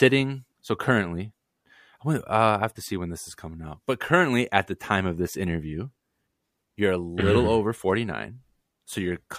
sitting. So currently, uh, I have to see when this is coming out, but currently at the time of this interview, you're a little mm-hmm. over 49, so you're